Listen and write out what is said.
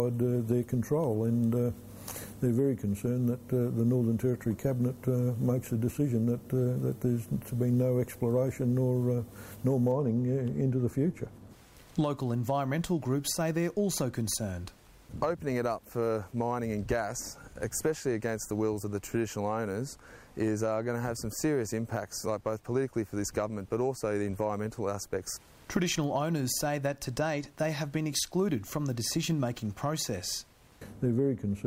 uh, their control, and uh, they're very concerned that uh, the Northern Territory Cabinet uh, makes a decision that, uh, that there's to be no exploration nor, uh, nor mining uh, into the future. Local environmental groups say they're also concerned. Opening it up for mining and gas, especially against the wills of the traditional owners, is uh, going to have some serious impacts, like both politically for this government, but also the environmental aspects. Traditional owners say that to date they have been excluded from the decision-making process they're very concerned